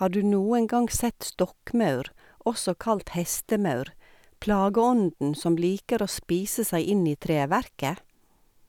Har du noen gang sett stokkmaur, også kalt hestemaur, plageånden som liker å spise seg inn i treverket?